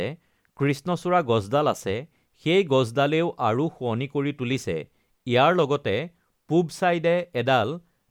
কৃষ্ণচূড়া গছডাল আছে সেই গছডালেও আৰু শুৱনি কৰি তুলিছে ইয়াৰ লগতে পূৱ চাইডে এডাল